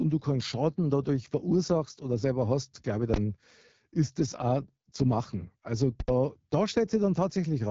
und du keinen Schaden dadurch verursachst oder selber hast, glaube ich, dann ist das auch zu machen. Also da, da stellt sich dann tatsächlich